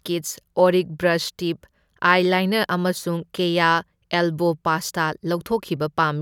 Biscuits ꯑꯣꯔꯤꯛ brush tip eyeliner ꯑꯃꯁꯨꯡ ꯀꯦꯌꯥ ꯑꯦꯜꯕꯣ ꯄꯥꯁꯇꯥ ꯂꯧꯊꯣꯛꯈꯤꯕ ꯄꯥꯝꯃꯤ꯫